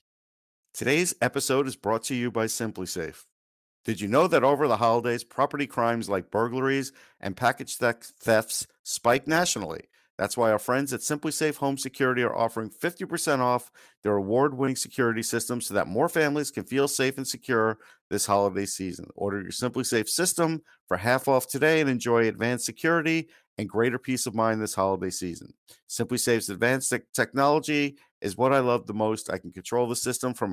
Today's episode is brought to you by SimpliSafe. Did you know that over the holidays, property crimes like burglaries and package thefts spike nationally? That's why our friends at SimpliSafe Home Security are offering 50% off their award winning security system so that more families can feel safe and secure this holiday season. Order your SimpliSafe system for half off today and enjoy advanced security and greater peace of mind this holiday season. SimpliSafe's advanced technology is what I love the most. I can control the system from